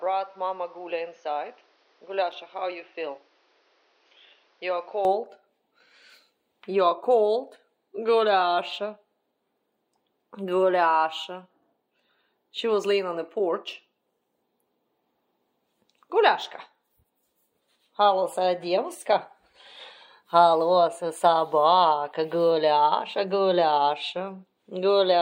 brought Mama Gulya inside. Gulasha, how you feel? You are cold? You are cold? Gulasha. Gulasha. She was laying on the porch. Гуляшка. Hello, девушка. Hello, собака, гуляша, гуляша.